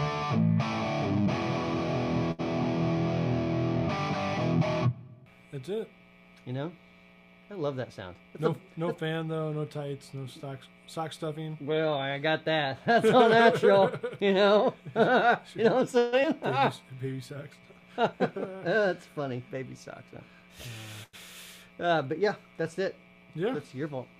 That's it. You know. I love that sound. That's no, a, no fan though. No tights. No socks. Sock stuffing. Well, I got that. That's all natural. you know. you know what I'm saying? baby, baby socks. that's funny. Baby socks. Huh? Uh, but yeah, that's it. Yeah. That's your vault.